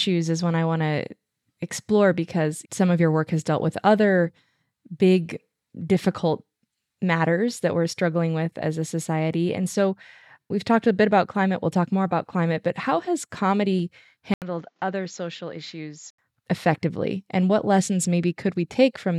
issues is one I want to explore because some of your work has dealt with other big, difficult matters that we're struggling with as a society. And so we've talked a bit about climate. We'll talk more about climate, but how has comedy handled other social issues effectively? And what lessons maybe could we take from